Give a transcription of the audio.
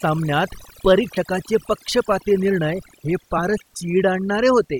सामन्यात परीक्षकाचे पक्षपाती निर्णय हे पारच चीड आणणारे होते.